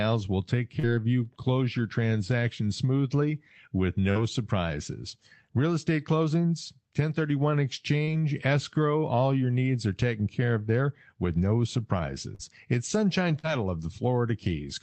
gals will take care of you, close your transaction smoothly with no surprises. Real estate closings, 1031 exchange, escrow, all your needs are taken care of there with no surprises. It's Sunshine Title of the Florida Keys.